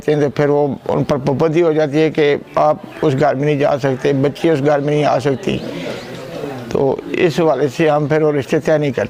ہیں تو پھر وہ ان پر پابندی ہو جاتی ہے کہ آپ اس گھر میں نہیں جا سکتے بچی اس گھر میں نہیں آ سکتی تو اس حوالے سے ہم پھر وہ رشتے طے نہیں کرتے